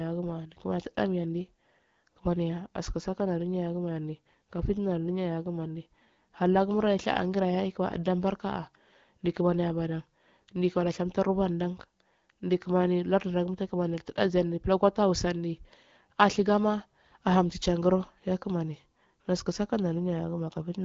tundaniya da kafinta yagumowadi halanmutay sha'anguranya kimoniyi didan barka ndi kimani abadann ndi kimaniyaharguardan ndi kimaniya lardudan ndi kimanitudatzandi ashigoma wushaguro yalamani naslusandi nandiyawawondi